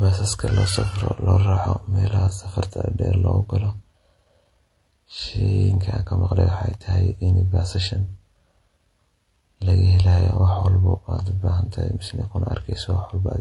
Basaska lo safroo lo raaco meelaha, safarta dheer lo galoh sethe waxay bahashan in laghelayoh waxa walba oo ubahantay mise waxwalbo